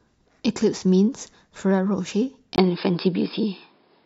Eclipse Mints Ferrero Rocher and Fenty Beauty